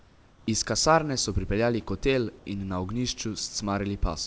Iz kasarne so pripeljali kotel in na ognjišču scmarili pasulj.